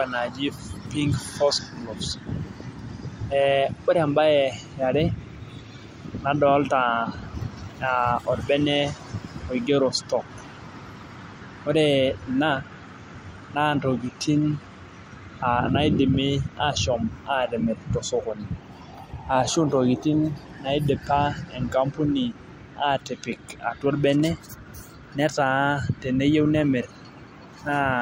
naji [vs]pink forks gloves ee ore embae eare nadolta orbene oigero stoke ,ore ina na ntokitin naidimi ashom atimir tosokoni ashu ntokitin naidipa enkampuni atip atua orbene neaku teneyieu nemir na